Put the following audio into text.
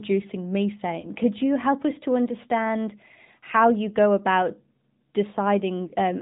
producing methane. Could you help us to understand how you go about deciding, um,